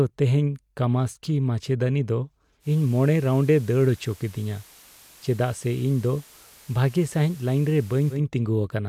ᱛᱮᱦᱮᱧ ᱠᱟᱢᱟᱠᱥᱦᱤ ᱢᱟᱪᱮᱫᱟᱹᱱᱤ ᱫᱚ ᱤᱧ ᱕ ᱨᱟᱣᱩᱱᱰ ᱮ ᱫᱟᱹᱲ ᱚᱪᱚᱠᱤᱫᱤᱧᱟ ᱪᱮᱫᱟᱜ ᱥᱮ ᱤᱧ ᱫᱚ ᱵᱷᱟᱜᱮ ᱥᱟᱹᱦᱤᱡ ᱞᱟᱭᱤᱱ ᱨᱮ ᱵᱟᱹᱧ ᱛᱤᱸᱜᱩ ᱟᱠᱟᱱᱟ